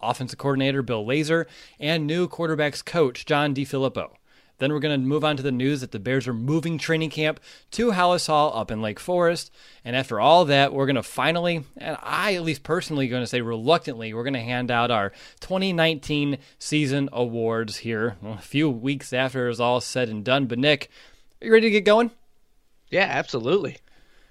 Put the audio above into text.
offensive coordinator Bill Lazor and new quarterbacks coach John DeFilippo. Then we're going to move on to the news that the Bears are moving training camp to Halas Hall up in Lake Forest. And after all that, we're going to finally, and I at least personally going to say reluctantly, we're going to hand out our 2019 season awards here a few weeks after it's all said and done. But Nick, are you ready to get going? Yeah, absolutely.